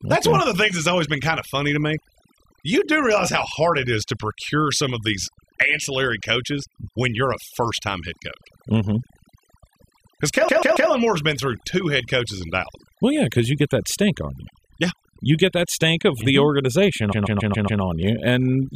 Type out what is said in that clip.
Hmm, that's one of the things that's always been kind of funny to me. You do realize how hard it is to procure some of these ancillary coaches when you're a first time head coach. Mm-hmm. Because Kellen Moore's been through two head coaches in Dallas. Well, yeah, because you get that stink on you. Yeah. You get that stink of the mm-hmm. organization on you. And